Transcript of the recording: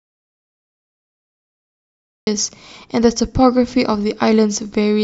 beaches and the topography of the islands varies